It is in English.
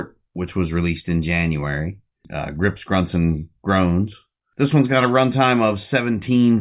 which was released in January. Uh, Grips, Grunts, and Groans. This one's got a runtime of